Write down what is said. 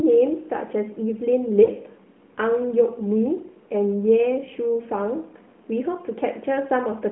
names such as Evelyn Lip Ang Yoke Mooi and Ye Shufang we hope to capture some of the